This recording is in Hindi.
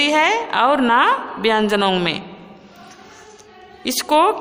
है और ना व्यंजनों में इसको